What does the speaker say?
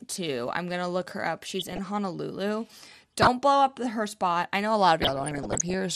to, I'm going to look her up. She's in Honolulu. Don't blow up her spot. I know a lot of y'all don't even live here,